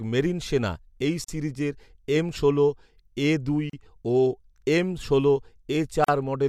marine সেনা এই সিরিজের এম ষোল এ দুই ও এম ষোল এ চার মডেলের